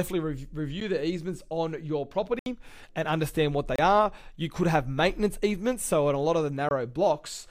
definitely re- review the easements on your property and understand what they are. You could have maintenance easements. So in a lot of the narrow blocks,